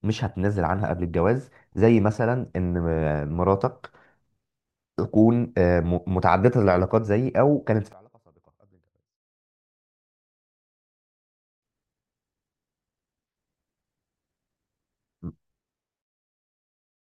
مش هتنزل عنها قبل الجواز زي مثلا ان مراتك تكون آه، م- متعددة العلاقات زيي أو كانت في علاقة سابقة قبل الجواز م-